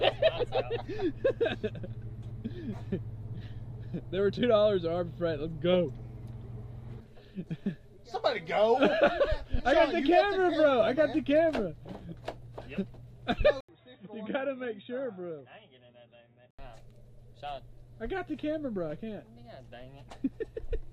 There were two dollars our fret. Let's go. Somebody go. I got the camera, bro. I got the camera. Yep. No, you gotta make sure, bro. I ain't getting in that thing now. Sean. I got the camera, bro. I can't. Yeah, dang it.